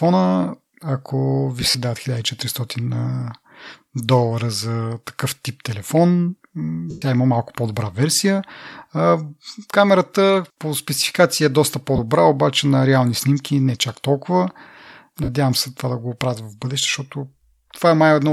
телефона, ако ви се дадат 1400 долара за такъв тип телефон, сега има малко по-добра версия. Камерата по спецификация е доста по-добра, обаче на реални снимки не чак толкова. Надявам се това да го оправя в бъдеще, защото това е май едно